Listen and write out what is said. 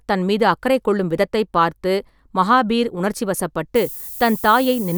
தன் மீது அக்கறை கொள்ளும் விதத்தைப் பார்த்து மஹாபீர் உணர்ச்சிவசப்பட்டு, தன் தாயை